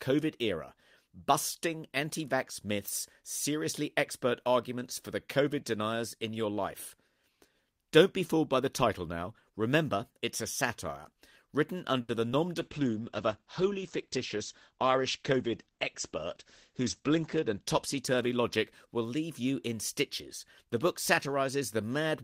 COVID era, busting anti vax myths, seriously expert arguments for the COVID deniers in your life. Don't be fooled by the title now. Remember, it's a satire written under the nom de plume of a wholly fictitious Irish COVID expert whose blinkered and topsy turvy logic will leave you in stitches. The book satirises the mad